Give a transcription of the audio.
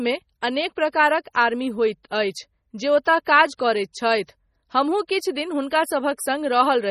अनेक प्रकारक आर्मी होइत अछि जे ओतय काज करैत छथि, हमहुँ किछु दिन हुनका सभक सङ्ग रहल